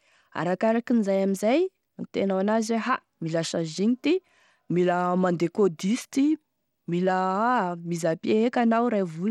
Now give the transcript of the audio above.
arakarakin' izay amizay agnitenao an'azy hoe ah mila sazigny ity, mila mandeha codis ty, mila aa mis à pied eky anao ray